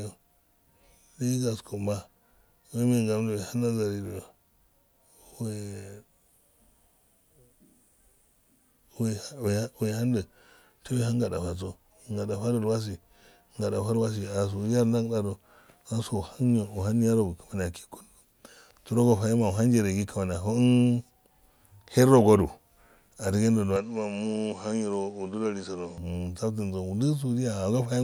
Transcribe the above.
ndai gasken we-we-wehendi tewchangadafasa ngadafe duwanso ohayo ohaniyarogu gin ohangeregi kmani ofoh herrogodu adigenglo down amma muhan yire modilolisodu nwaftinse mudi sudiya ofeifaegu